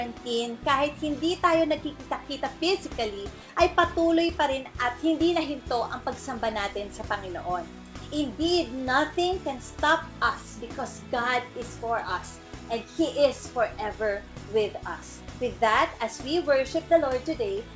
quarantine, kahit hindi tayo nagkikita-kita physically, ay patuloy pa rin at hindi nahinto ang pagsamba natin sa Panginoon. Indeed, nothing can stop us because God is for us and He is forever with us. With that, as we worship the Lord today,